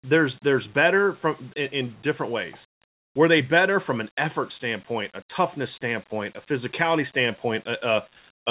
there's there's better from in, in different ways. Were they better from an effort standpoint, a toughness standpoint, a physicality standpoint, a, a,